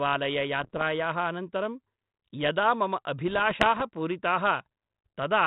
देवालययात्रायाः अनन्तरं यदा मम अभिलाषाः पूरिताः तदा